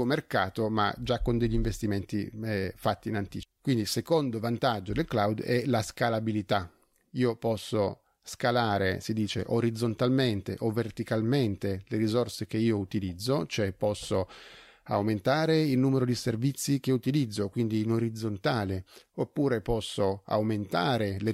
mercato, ma già con degli investimenti eh, fatti in anticipo. Quindi il secondo vantaggio del cloud è la scalabilità. Io posso scalare, si dice, orizzontalmente o verticalmente le risorse che io utilizzo, cioè posso aumentare il numero di servizi che utilizzo, quindi in orizzontale, oppure posso aumentare le